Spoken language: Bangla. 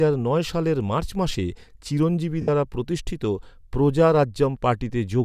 নয় সালের মার্চ মাসে চিরঞ্জীবী দ্বারা প্রতিষ্ঠিত প্রজা রাজ্যম পার্টিতে যোগ